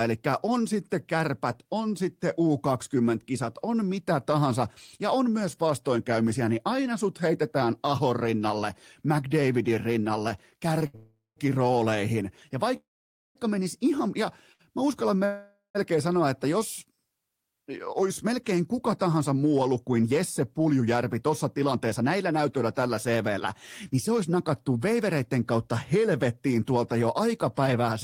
eli on sitten kärpät, on sitten U20-kisat, on mitä tahansa, ja on myös vastoinkäymisiä, niin aina sut heitetään Ahon rinnalle, McDavidin rinnalle, kärkirooleihin, ja vaikka menis ihan, ja mä uskallan melkein sanoa, että jos olisi melkein kuka tahansa muu ollut kuin Jesse Puljujärvi tuossa tilanteessa näillä näytöillä tällä CVllä, niin se olisi nakattu veivereiden kautta helvettiin tuolta jo aikapäivää